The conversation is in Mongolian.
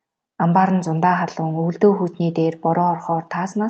Амбаар нь зундаа халуун, өвөлдөө хүйтний дээр бороо орохоор таазнаас